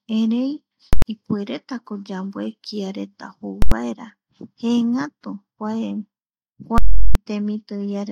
erei ipueretako kiareta yamboe kiareta jou vaereta jëëngatu kuae kuae tembiti iareta